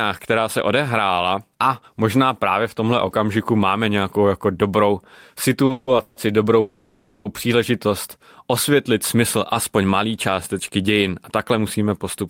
která se odehrála a možná právě v tomhle okamžiku máme nějakou jako dobrou situaci, dobrou příležitost osvětlit smysl aspoň malý částečky dějin a takhle musíme postupovat